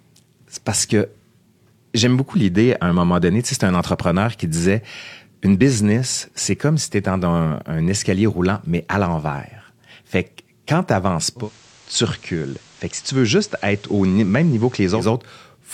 C'est parce que j'aime beaucoup l'idée, à un moment donné, tu sais, c'est un entrepreneur qui disait, une business, c'est comme si tu étais dans un, un escalier roulant, mais à l'envers. Fait que quand tu n'avances pas, tu recules. Fait que si tu veux juste être au même niveau que les autres, faut